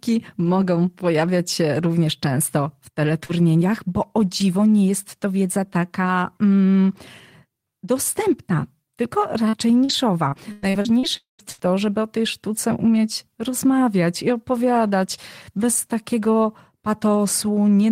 mogą pojawiać się również często w teleturniejach, bo o dziwo nie jest to wiedza taka mm, dostępna, tylko raczej niszowa. Najważniejsze jest to, żeby o tej sztuce umieć rozmawiać i opowiadać bez takiego patosu, nie